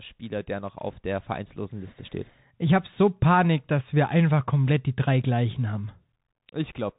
Spieler, der noch auf der vereinslosen Liste steht? Ich habe so Panik, dass wir einfach komplett die drei gleichen haben. Ich glaube